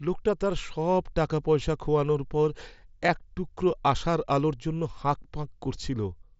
লোকটা তার সব টাকাপয়সা খোয়ানোর পর এক টুকরো আশার আলোর জন্য হাঁকপাঁক করছিল।